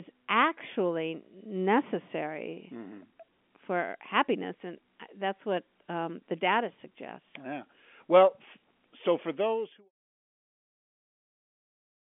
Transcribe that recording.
actually necessary mm-hmm. for happiness and that's what um, the data suggests. Yeah. Well, f- so for those who are listening who